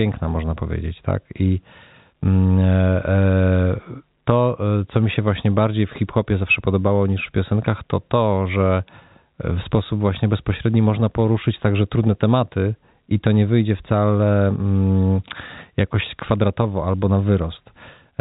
piękna, można powiedzieć, tak? I mm, e, e, to, e, co mi się właśnie bardziej w hip-hopie zawsze podobało niż w piosenkach, to to, że w sposób właśnie bezpośredni można poruszyć także trudne tematy, i to nie wyjdzie wcale mm, jakoś kwadratowo albo na wyrost.